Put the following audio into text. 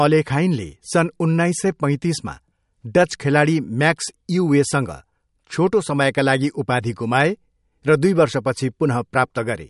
अलेखाइनले सन् उन्नाइस सय पैतिसमा डच खेलाडी म्याक्स इउवेसँग छोटो समयका लागि उपाधि गुमाए र दुई वर्षपछि पुनः प्राप्त गरे।